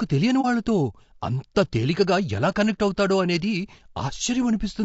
తెలియని వాళ్ళతో అంత తేలికగా ఎలా కనెక్ట్ అవుతాడో అనేది ఆశ్చర్యమనిపిస్తుంది.